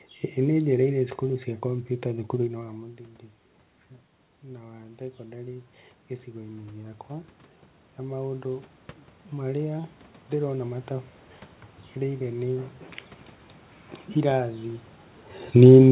ĩĩ nĩ njereire cukuru cia kompiuta thukuru-inĩ wa mũthingi na wa thekondarĩ gĩcigo-inĩ gĩakwa, na maũndũ marĩa ndĩrona matagĩrĩire nĩ irathi nini